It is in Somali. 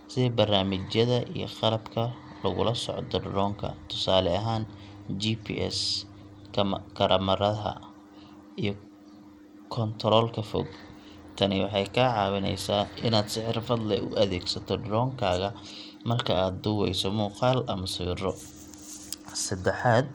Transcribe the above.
sida barnaamijyada iyo qalabka lagula socdo drone-ka, tusaale ahaan GPS, kamaradaha, iyo kontoroolka fog. Tani waxay kaa caawineysaa inaad si xirfad leh u adeegsato drone-kaaga marka aad duubeyso muuqaal ama sawirro. Saddexaad,